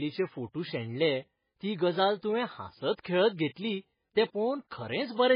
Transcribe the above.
photo शेणले ती गजाल तुवें हांसत खेळत घेतली तें पळोवन खरेंच बरें